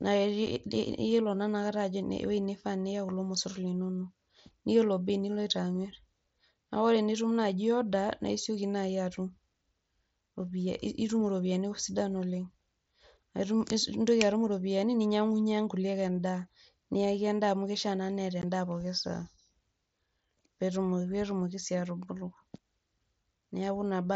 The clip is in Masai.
.naa iyiolo naa inakata ewui nifaa piya kulo mosorr linonok ,niyiolo bei niloito amirr naa ore tenitum naji order naa isioki nai atum itum iropiyiani sidan oleng nintoki atum iropiyiani ninyangunyie kuliek endaa , niyaki endaa amu kishaa neeta endaa pooki saa peetumoki naa atubulu. niaku ina baa